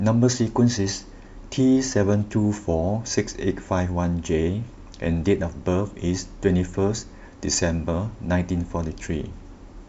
Number Sequence is T seven two four six eight five one J and date of birth is twenty first December nineteen forty three